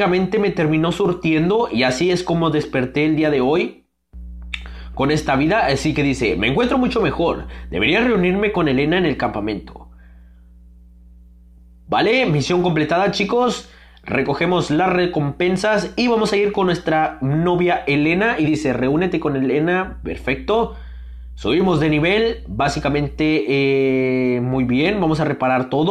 prácticamente me terminó surtiendo y así es como desperté el día de hoy con esta vida, así que dice, me encuentro mucho mejor, debería reunirme con Elena en el campamento. ¿Vale? Misión completada, chicos. Recogemos las recompensas y vamos a ir con nuestra novia Elena. Y dice, reúnete con Elena. Perfecto. Subimos de nivel. Básicamente, eh, muy bien. Vamos a reparar